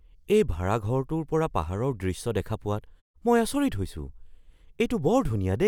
এই ভাৰাঘৰটোৰ পৰা পাহাৰৰ দৃশ্য দেখা পোৱাত মই আচৰিত হৈছোঁ। এইটো বৰ ধুনীয়া